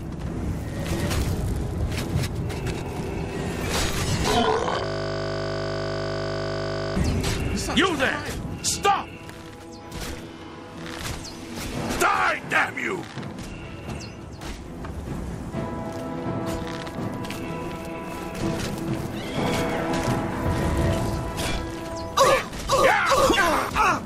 You there! Stop! Die, damn you!